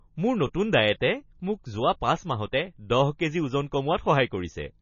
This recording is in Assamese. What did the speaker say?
মোৰ নতুন ডায়েটে মোক যোৱা ৫ মাহতে ১০ কেজি ওজন কমোৱাত সহায় কৰিছে।